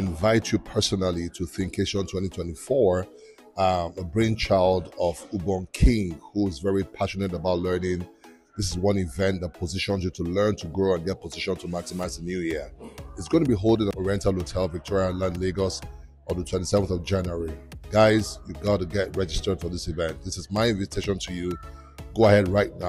invite you personally to Thinkation 2024, um, a brainchild of Ubong King, who is very passionate about learning. This is one event that positions you to learn, to grow, and get positioned to maximize the new year. It's going to be holding at Oriental Hotel, Victoria Island, Lagos on the 27th of January. Guys, you got to get registered for this event. This is my invitation to you. Go ahead right